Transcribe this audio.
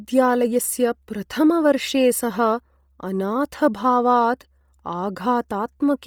महाविद्यालयस्य प्रथमवर्षे सः अनाथभावात् आघातात्मकेन